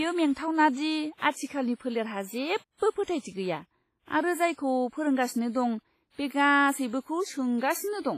मेंथावना दि आथिखालनि फोलेरहा जेबो फोथायथि गैया आरो जायखौ फोरोंगासिनो दं बे गासैबोखौ सोंगासिनो दं।